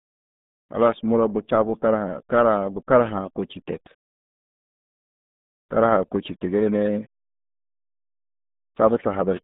Halas muro bu čabu karaha-ã, kara-ã bu karaha-ã ha kôči tet. Karaha kôči tigiri ni čabu to hadurči.